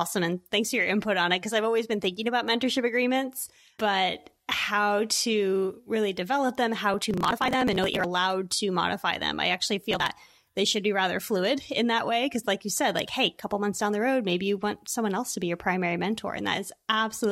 awesome. And thanks for your input on it because I've always been thinking about mentorship agreements, but how to really develop them, how to modify them, and know that you're allowed to modify them. I actually feel that they should be rather fluid in that way. Cause like you said, like, hey, a couple months down the road, maybe you want someone else to be your primary mentor and that is absolutely